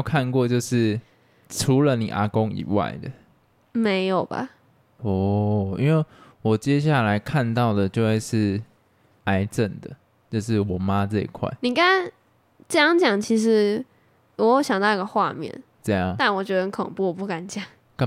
看过？就是除了你阿公以外的，没有吧？哦，因为我接下来看到的就会是癌症的，就是我妈这一块。你刚刚这样讲，其实我想到一个画面。这样？但我觉得很恐怖，我不敢讲。干